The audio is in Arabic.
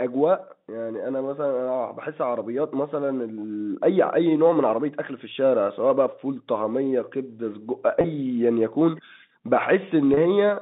كاجواء يعني انا مثلا انا بحس عربيات مثلا ال... اي اي نوع من عربيه اكل في الشارع سواء بقى فول طعميه كبده سجق ايا يكون بحس ان هي